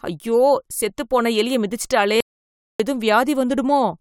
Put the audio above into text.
ஐயோ, செத்துப்போன எலிய மிதிச்சுட்டாளே, ஏதும் வியாதி வந்துடுமோ?